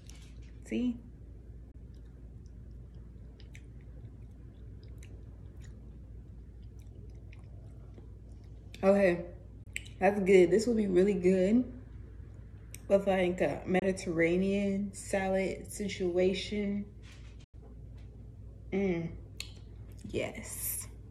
see? Okay, that's good. This will be really good with like a Mediterranean salad situation. Mm. Yes.